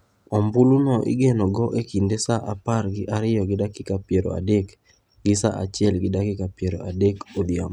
Ombuluno igeno go e kind saa apar gi ariyo gi dakika piero adek gi saa achiel gi dakika piero adek odhiambo.